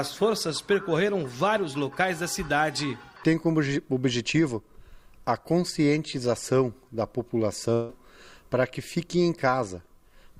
as forças percorreram vários locais da cidade tem como objetivo a conscientização da população para que fiquem em casa,